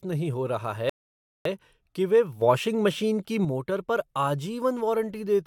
नहीं हो रहा है कि वे वाशिंग मशीन की मोटर पर आजीवन वारंटी देते